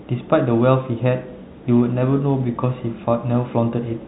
despite the wealth he had you would never know because he never flaunted it